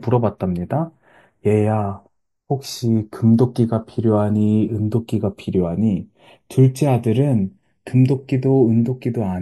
물어봤답니다. 얘야, 혹시 금도끼가 필요하니, 은도끼가 필요하니? 둘째 아들은 금도끼도 은도끼도